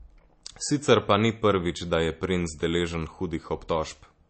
Sicer pa ni prvič, da je princ deležen hudih obtožb.